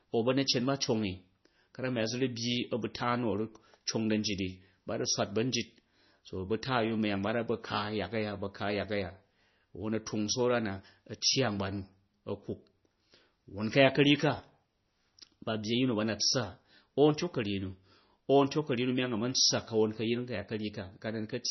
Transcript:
au ba̱nyetcen ba̱ congi, ka̱ran a̱ya zu ru byi a̱buja nu a̱ra cong da̱n jit ni ba ru swat ba̱nyit, a̱buta a̱yyu myang ba ru ba ka yak a̱ya a̱ba̱ka yak a̱ya won a̱ tung saura na a̱ tyi a̱ngban nu a̱ kap, won ka̱yat ka̱ryi ka, ba byi a̱yin nu ba na tssa, au a̱ntyok ka̱ryi nu an a̱ntyok ka̱ryi nu a̱ man tssa ka̱won ka̱yring ka̱yat ka̱ryi kanka na nu ka